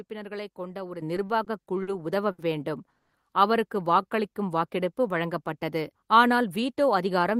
உறுப்பினர்களைக் கொண்ட ஒரு நிர்வாகக் குழு உதவ வேண்டும், அவருக்கு வாக்களிக்கும் வாக்கெடுப்பு வழங்கப்பட்டது, ஆனால் வீட்டோ அதிகாரம்